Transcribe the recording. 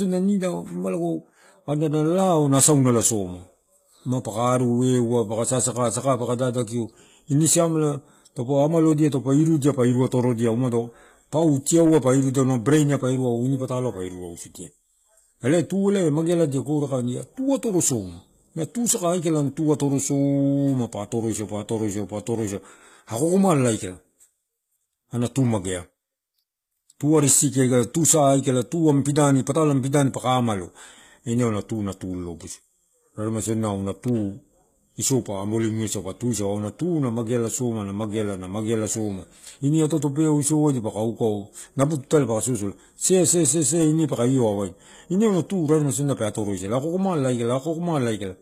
mapaka aru eh uaeu, saka peke dadakio ini siam taupe amodia pa irudia, pa iruatorodia tiauai pa irudia, auna, brein, pa, irua, auini pataloai pa iru rausudia elae tu eh magea gore aika tu atorosoma la tu saka aikala, la tu atorosoma, pa atoroisau, pa atoroisau akoakomala aika, ena tu, magea tuari sisiki aikala tusa aikala tu namini pidani, patalo namini pidani paka amalo, ine auna tu na ta lolobusu raremaisoma, na mageala soma ini atoato beausoma. Ini atouto dipaka ukao seasea dipaka io waiwaino tu raremaisodina pe atoro somaisala akoakomala aikala,